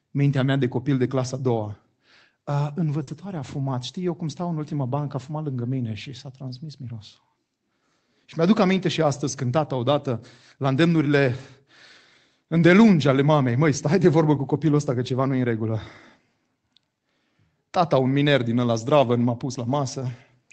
Mintea mea de copil de clasa a doua. a învățătoarea a fumat. Știi, eu cum stau în ultima bancă, a fumat lângă mine și s-a transmis mirosul. Și mi-aduc aminte și astăzi, tata odată, la îndemnurile îndelungi ale mamei. Măi, stai de vorbă cu copilul ăsta că ceva nu e în regulă. Tata, un miner din la zdravă, m-a pus la masă și